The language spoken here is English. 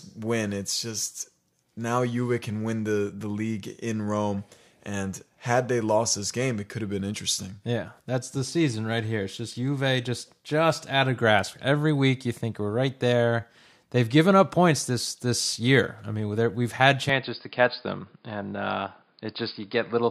win, it's just now Juve can win the the league in Rome. And had they lost this game, it could have been interesting. Yeah, that's the season right here. It's just Juve just just out of grasp. Every week you think we're right there. They've given up points this this year. I mean, we've had chances to catch them, and uh, it just you get little